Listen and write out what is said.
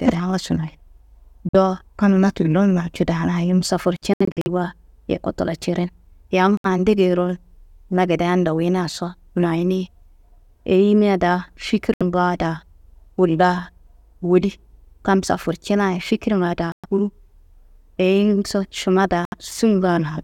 gedegedea ngaso noyi. Dowo kam na tullon namcu daana yum safurcina geyiwaye kotula cirin. Yamma ndegeyiro na gedean doyinaso noyini, eyiyima daa fikirnga daa wolla woli. Kam safurcinaye fikirnga daa kuruwu, eyiyinguso šimma daa sunga